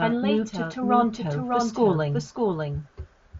and later moved to Toronto for schooling.